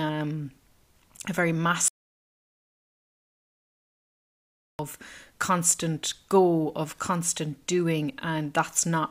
um, a very masculine of constant go, of constant doing, and that's not